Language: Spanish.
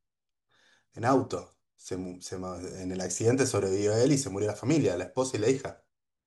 en auto. Se mu- se ma- en el accidente sobrevivió él y se murió la familia, la esposa y la hija.